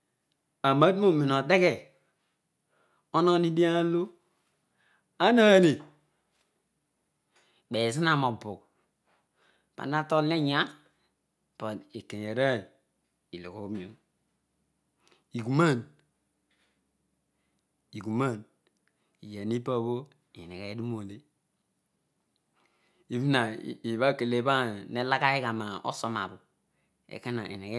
Aarol matumorumodeghe onon edian olo arale beiezrina mobugh pone tatolini ayagh but ikaya arooy iloghoio ighumaan ighunaan idian ipabho meghedio nole eve ibhabho helokiagha misonabho okpolo